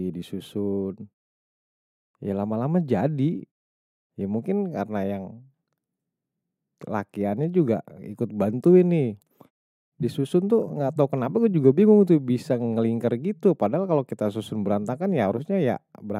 disusun ya lama-lama jadi ya mungkin karena yang lakiannya juga ikut bantuin nih disusun tuh nggak tau kenapa gue juga bingung tuh bisa ngelingker gitu padahal kalo kita susun berantakan ya harusnya ya